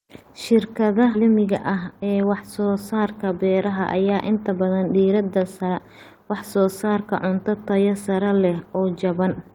Shirkadaha caalamiga ah ee wax soo saarka beeraha ayaa inta badan diirada saara wax soo saarka cunto tayo sare leh oo jaban.